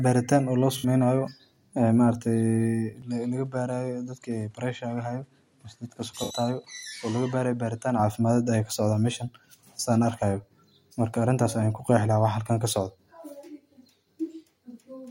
baaritan oo loo sameynayo oo ma aragte loga baarayo dadka ma aragte breshaga hayo mise dadka sokorta hayo oo loga barayo barintan caafimad aya kasocda meshan San arkayo, marka arintas ayan kuqeexi laha waxa halkan kasocdo